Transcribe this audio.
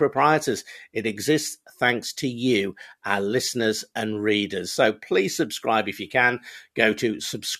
proprietors. It exists thanks to you, our listeners and readers. So please subscribe if you can. Go to